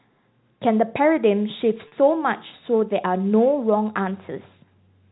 can the paradigm shift so much so there are no wrong answers